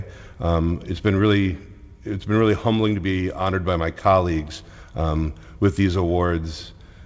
Um, it's been really, it's been really humbling to be honored by my colleagues um, with these awards,